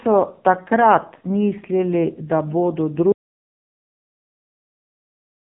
so takrat mislili, da bodo druge